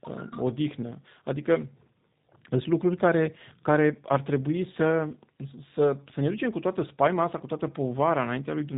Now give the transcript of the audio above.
uh, o Adică sunt lucruri care, care ar trebui să, să, să ne ducem cu toată spaima asta, cu toată povara înaintea lui